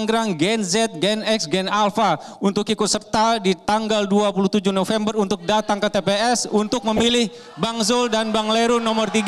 Tangerang, Gen Z, Gen X, Gen Alpha untuk ikut serta di tanggal 27 November untuk datang ke TPS untuk memilih Bang Zul dan Bang Leru nomor